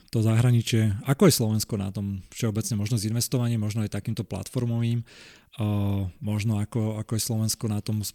to zahraničie. Ako je Slovensko na tom všeobecne, možno s investovaním, možno aj takýmto platformovým, možno ako, ako je Slovensko na tom z